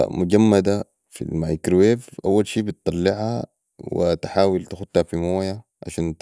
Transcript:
مجمده في المايكرويف اول شي بي تطلعا وتحاول تختها في مويه عشان